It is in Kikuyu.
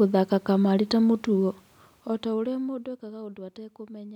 gũthaka kamarĩ ta mũtugo, otaũria mũndũ ekaga ũndũ etekũmenya.